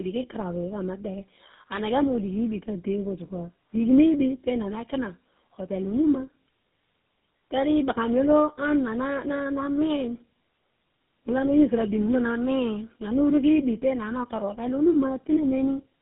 nodigho karagh digh, bubi dighi nubi renagh obhee onuna taribbangha nu olo ana uhanii, toarra la use ikparadien orruna hamin ba orurugh libi pehaah okao obhel oruna oteneneno